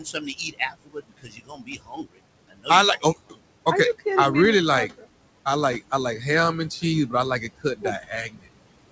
something to eat afterward because you're gonna be hungry. I know you're like, gonna okay, be hungry. Okay, I really like. I like I like ham and cheese, but I like it cut Ooh. diagonally.